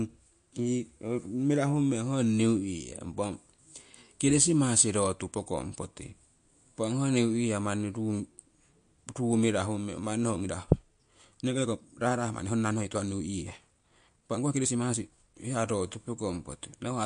mirahumeng ong niu year. Impah ong kirisimasi rotu pookong poti, impa ong ho niu year ho manni ruu mirahu meng manni ho mirahu enekeko rarah manni honna noi tuhah ong niu year impa ongkoh chrisimasi hia rotu pookong poti nawa'